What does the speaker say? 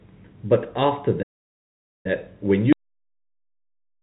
but after that when you